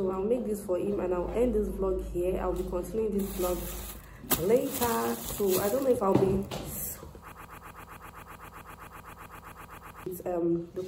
so i'll make this for him and i'll end this vlog here i'll be continuing this vlog later so i don't know if i'll be with um the